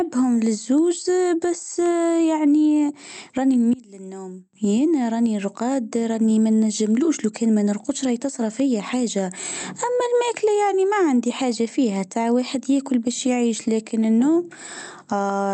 نحبهم للزوح اه يعني راني راني رقاد دايرة لنا ما نكملوش لو كان ما نقص راهي طفرة فيا حاجة. اما الماكلة يعني ما عندي والحديث لكن النوم آآ